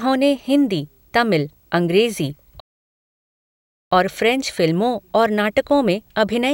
उन्होंने हिंदी, तमिल, अंग्रेजी और फ्रेंच फिल्मों और नाटकों में अभिनय